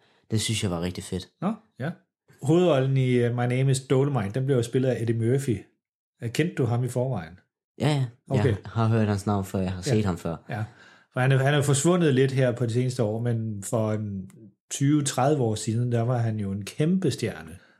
det synes jeg var rigtig fedt. Nå, ja. Hovedrollen i øh, My Name is Dolomite, den blev jo spillet af Eddie Murphy. Øh, kendte du ham i forvejen? Ja, ja. Okay. Jeg har hørt hans navn før, jeg har set ja. ham før. Ja, for han er, han er forsvundet lidt her på de seneste år, men for 20-30 år siden, der var han jo en kæmpe stjerne.